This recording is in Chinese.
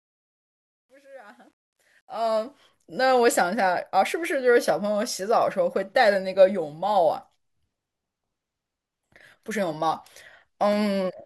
不是啊，呃，那我想一下啊，是不是就是小朋友洗澡的时候会戴的那个泳帽啊？不是泳帽，嗯，